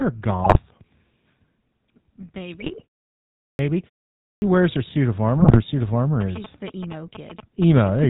her goth. Maybe. Maybe she wears her suit of armor. Her suit of armor is She's the emo kid. emo. There